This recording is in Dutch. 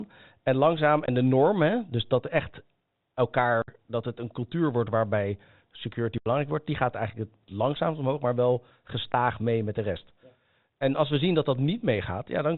En langzaam, en de norm, hè? dus dat echt elkaar, dat het een cultuur wordt waarbij security belangrijk wordt, die gaat eigenlijk het langzaamst omhoog, maar wel gestaag mee met de rest. En als we zien dat dat niet meegaat, ja, dan,